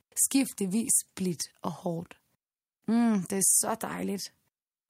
skiftevis blidt og hårdt. Mm, det er så dejligt.